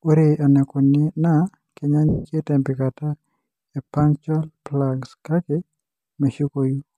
Ore enaikoni na kenyanyuk tempikata e punctal plugs, kake meshukoyu.